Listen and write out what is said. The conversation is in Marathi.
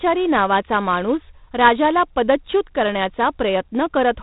नावाचा माणूस राजाला पदच्युत करण्याचा प्रयत्न करत